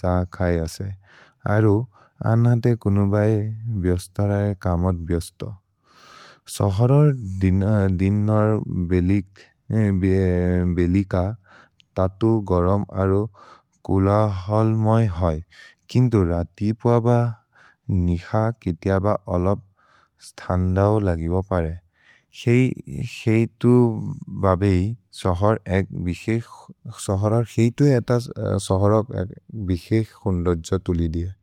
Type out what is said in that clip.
खये असे, अरो अनते कुनुब व्यस्तररे कमोद् व्यस्तो। सहरर् दिनर् बेलिक ततु गरम् अरो कुल हल्मै है, किन्तु रतिपुअब निख केतिअब अलब् स्थन्दओ लगिब परे। सेइ तु बबे हि सहरग् एक् बिसेक्स् होन्लोज्ज तुलि दिअ।